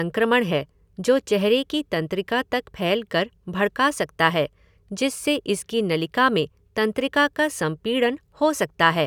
संक्रमण है जो चेहरे की तंत्रिका तक फैल कर भड़का सकता है जिससे इसकी नलिका में तंत्रिका का संपीड़न हो सकता है।